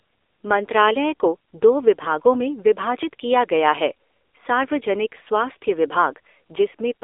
मंत्रालय को दो विभागों में विभाजित किया गया हैः सार्वजनिक स्वास्थ्य विभाग, जिसमें